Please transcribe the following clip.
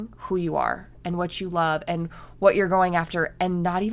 who you are and what you love and what you're going after, and not even